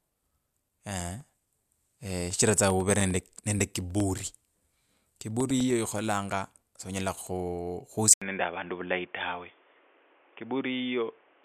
shichira uvere nende kiburi kiburi yiyo ikhukholanga sonyela khu khuhusiana nende avandu vulayi tawe kiburi yiyo